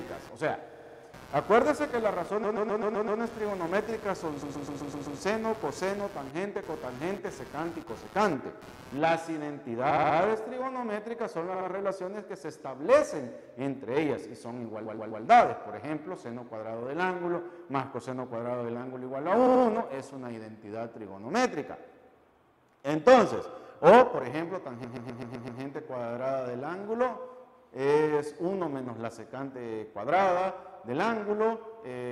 O sea, acuérdese que las razones trigonométricas son seno, coseno, tangente, cotangente, secante y cosecante. Las identidades trigonométricas son las relaciones que se establecen entre ellas y son igualdades. Por ejemplo, seno cuadrado del ángulo más coseno cuadrado del ángulo igual a 1 es una identidad trigonométrica. Entonces, o por ejemplo, tangente cuadrada del ángulo es 1 menos la secante cuadrada del ángulo, eh,